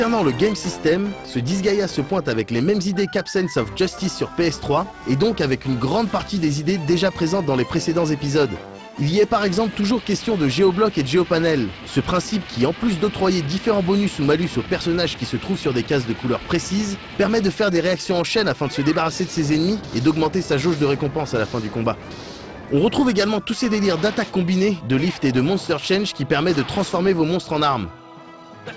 le game system, ce Disgaea se pointe avec les mêmes idées qu'Absence of Justice sur PS3, et donc avec une grande partie des idées déjà présentes dans les précédents épisodes. Il y est par exemple toujours question de géobloc et de géopanel. Ce principe qui, en plus d'octroyer différents bonus ou malus aux personnages qui se trouvent sur des cases de couleurs précises, permet de faire des réactions en chaîne afin de se débarrasser de ses ennemis et d'augmenter sa jauge de récompense à la fin du combat. On retrouve également tous ces délires d'attaques combinées, de lift et de monster change qui permet de transformer vos monstres en armes.